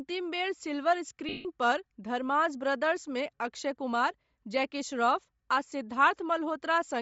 अन्तिम बेर silver screen पर धर्माज ब्रदर्समे अक्षय कुमार, जैकी श्रॉफ आ सिद्धार्थ मल्होत्रा सङ्ग